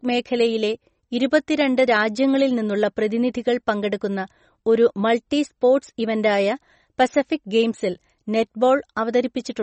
മേഖലയിലെ ഇരുപത്തിരണ്ട് രാജ്യങ്ങളിൽ നിന്നുള്ള പ്രതിനിധികൾ പങ്കെടുക്കുന്ന ഒരു മൾട്ടി സ്പോർട്സ് ഇവന്റായ പസഫിക് ഗെയിംസിൽ നെറ്റ്ബോൾ അവതരിപ്പിച്ചിട്ടുണ്ട്.